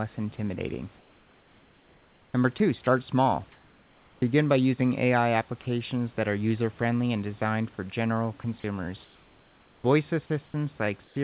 less intimidating. Number two, start small. Begin by using AI applications that are user friendly and designed for general consumers. Voice assistants like